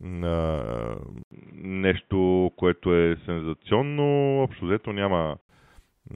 а, нещо, което е сензационно. Общо взето няма